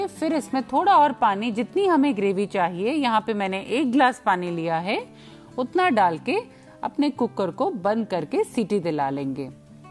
फिर इसमें थोड़ा और पानी जितनी हमें ग्रेवी चाहिए यहाँ पे मैंने एक ग्लास पानी लिया है उतना डाल के अपने कुकर को बंद करके सीटी दिला लेंगे